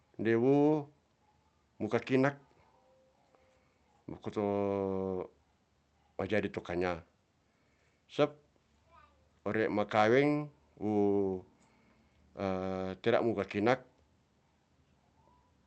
Nde wu mukakinak makoto majadi to kanya, sep ore makaweng wu tera mukakinak,